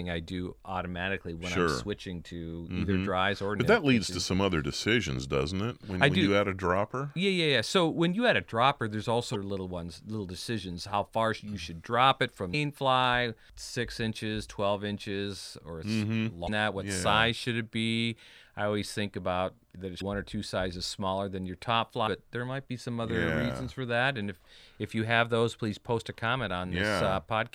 I do automatically when sure. I'm switching to either mm-hmm. dries or. But that leads to some other decisions, doesn't it? When, I when do. you add a dropper. Yeah, yeah, yeah. So when you add a dropper, there's also other little ones, little decisions. How far you should drop it from main fly, six inches, twelve inches, or mm-hmm. that. What yeah. size should it be? I always think about that it one or two sizes smaller than your top fly, but there might be some other yeah. reasons for that. And if if you have those, please post a comment on this yeah. uh,